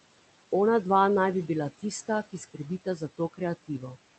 Onadva naj bi bila tista, ki skrbita za to kreativo.